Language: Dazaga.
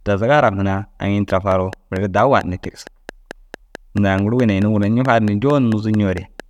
dazaga ara niraa aŋii ini tira faroo mire ru dau wawunne tigisig. Inda aŋ guru ginna inuu mire cufan ni joonim nuzii coore